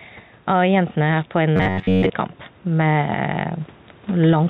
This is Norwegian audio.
Og jentene er på en ridecamp med